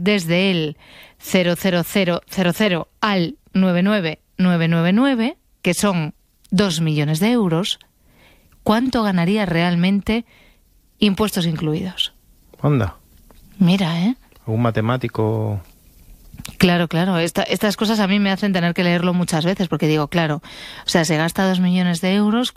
desde el 00000 al 99999, que son 2 millones de euros, cuánto ganaría realmente impuestos incluidos. Onda. Mira, ¿eh? Un matemático? Claro, claro. estas cosas a mí me hacen tener que leerlo muchas veces porque digo, claro, o sea, se gasta dos millones de euros,